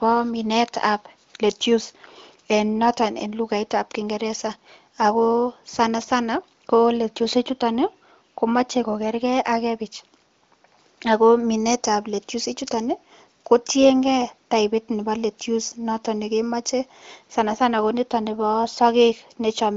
minetab lettuce ee noton en lukaitab kingereza, ako sana sana ko lettuce ichuton ii komoche kogerger ak kebich ako minetab lettuce ichuton ii kotiengee taipit nebo lettuce noton nekemoche sana sana koniton nibo sokek nechome